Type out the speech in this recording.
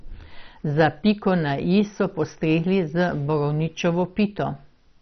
Za piko na i so postregli z borovničevo pito.